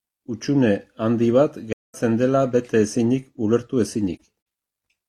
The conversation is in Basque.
Hutsune handi bat geratzen dela bete ezinik, ulertu ezinik.